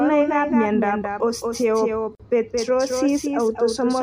kaborunoikab miondop osteopetrosis autosomal